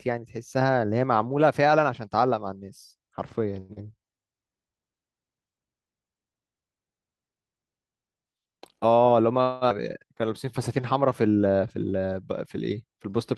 يعني تحسها اللي هي معموله فعلا عشان تعلق مع الناس حرفيا يعني اه اللي هما كانوا لابسين فساتين حمراء في ال في ال في الايه في البوستر